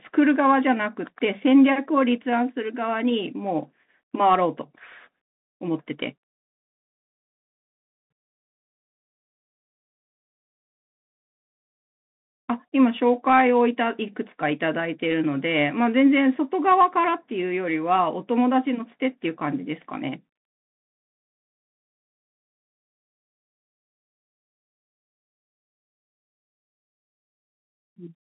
作る側じゃなくて、戦略を立案する側にもう回ろうと思ってて。あ、今紹介をいた、いくつかいただいているので、まあ全然外側からっていうよりは、お友達のつてっていう感じですかね。うん